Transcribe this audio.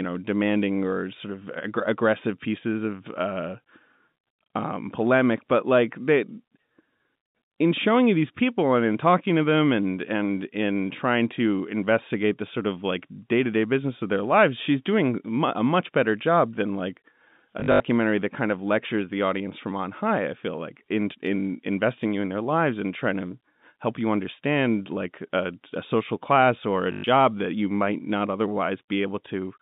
know demanding or sort of ag- aggressive pieces of uh, um, polemic, but like they in showing you these people and in talking to them and and in trying to investigate the sort of like day to day business of their lives, she's doing a much better job than like a documentary that kind of lectures the audience from on high. I feel like in in investing you in their lives and trying to help you understand like a, a social class or a job that you might not otherwise be able to